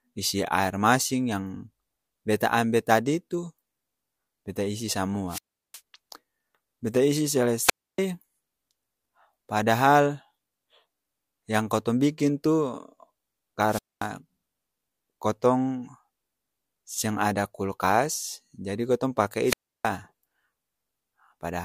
isi aer masing yang beta ambe tadi tu beta isi samua, beta isi selesai padahal yang kotong biking tu karna kotong seng ada kul'kas, jadi kotong pake sa,